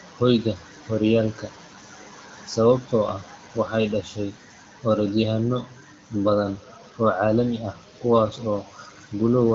Hoyga Horyaalka sababtoo ah waxay dhashay orodyahanno badan oo caalami ah kuwaas oo guulo